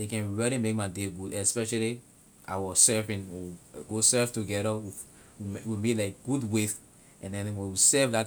a can really make my day good especially our surfing when we go surfing together we we make like good wave and then when we surf la